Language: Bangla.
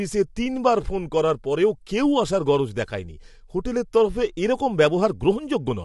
তিনবার ফোন করার পরেও কেউই আসার গরজ দেখায়নি! হোটেলের তরফে এরকম ব্যবহার গ্রহণযোগ্য